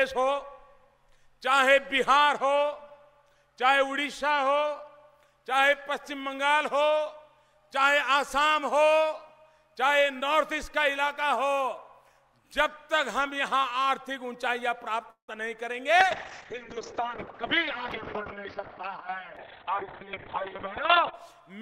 हो चाहे बिहार हो चाहे उड़ीसा हो चाहे पश्चिम बंगाल हो चाहे आसाम हो चाहे नॉर्थ ईस्ट का इलाका हो जब तक हम यहां आर्थिक ऊंचाइयां प्राप्त नहीं करेंगे हिंदुस्तान कभी आगे बढ़ नहीं सकता है और इसलिए भाइयों बहनों